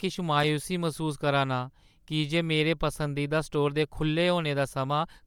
किश मायूसी मसूस करा नां की जे मेरे पसंदीदा स्टोर दे खु'ल्ले होने दा समां